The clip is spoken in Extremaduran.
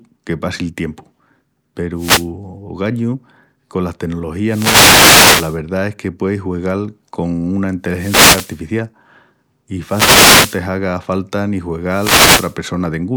que passi'l tiempu, peru, ogañu, colas tenologías nuevas pos la verdá es que pueis juegal con una enteligencia artificial i faci que no te haga falta ni juegal contra pressona denguna